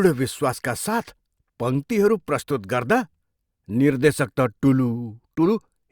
विश्वासका साथ पङ्क्तिहरू प्रस्तुत गर्दा निर्देशक त टुलुटुलु